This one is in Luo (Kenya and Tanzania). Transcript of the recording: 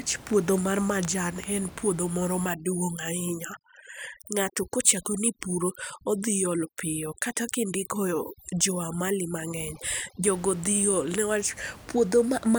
puodho mar majan en puodho moro maduong' ahinya. Ng'ato kochako ni puro, odhi ol piyo mkata ka indiko jo amali mang'eny, jogo dhi ol ne wach puodho